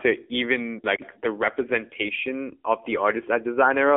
to even like the representation of the artist at Designera